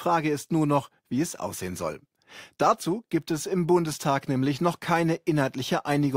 Frage ist nur noch, wie es aussehen soll. Dazu gibt es im Bundestag nämlich noch keine inhaltliche Einigung